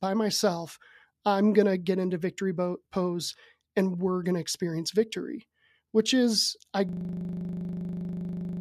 by myself. I'm going to get into victory bo- pose and we're going to experience victory which is, I,